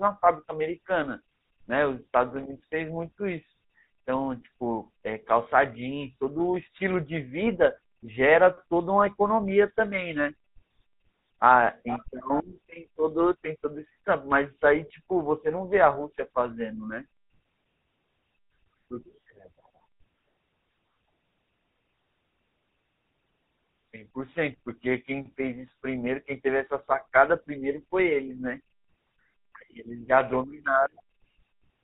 uma fábrica americana, né? Os Estados Unidos fez muito isso. Então, tipo, é, calça jeans, todo o estilo de vida gera toda uma economia também, né? Ah, então tem todo, tem todo esse trampo, mas isso aí, tipo, você não vê a Rússia fazendo, né? por 100% porque quem fez isso primeiro, quem teve essa sacada primeiro foi eles, né? Eles já dominaram.